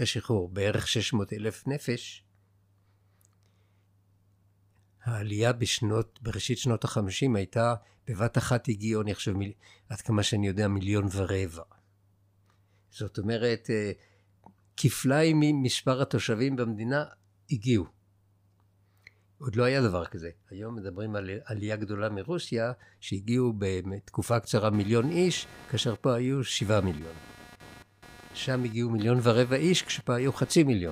השחרור בערך 600 אלף נפש, העלייה בשנות, בראשית שנות החמישים הייתה, בבת אחת הגיעו, אני חושב, מיל, עד כמה שאני יודע, מיליון ורבע. זאת אומרת, אה, כפליים ממספר התושבים במדינה הגיעו. עוד לא היה דבר כזה. היום מדברים על עלייה גדולה מרוסיה, שהגיעו בתקופה קצרה מיליון איש, כאשר פה היו שבעה מיליון. שם הגיעו מיליון ורבע איש, כשפה היו חצי מיליון.